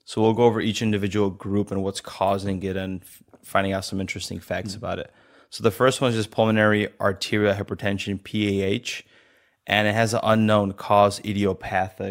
So we'll go over each individual group and what's causing it and finding out some interesting facts mm-hmm. about it. So the first one is just pulmonary arterial hypertension, PAH, and it has an unknown cause, idiopathic